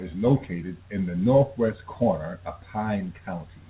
is located in the northwest corner of Pine County.